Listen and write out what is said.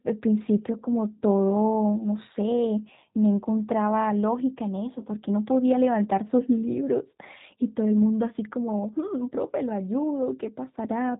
al principio como todo, no sé, no encontraba lógica en eso, porque no podía levantar sus libros y todo el mundo así como, "Hmm, profe, lo ayudo, ¿qué pasará?